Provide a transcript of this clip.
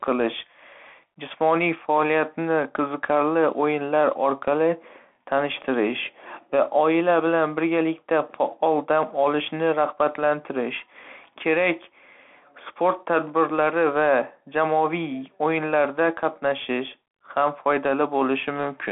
qilish, jismoniy faoliyatni qiziqarli o‘yinlar orqali tanishtirish va oila bilan birgalikda faol dam olishni rag‘batlantirish kerak. Sport tadbirlari va jamoaviy o‘yinlarda qatnashish ham foydali bo‘lishi mumkin.